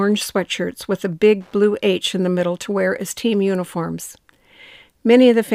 orange sweatshirts with a big blue H in the middle to wear as team uniforms. Many of the